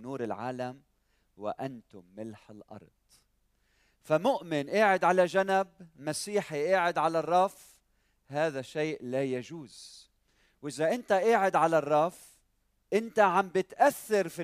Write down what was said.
نور العالم وانتم ملح الارض فمؤمن قاعد على جنب مسيحي قاعد على الرف هذا شيء لا يجوز واذا انت قاعد على الرف انت عم بتاثر في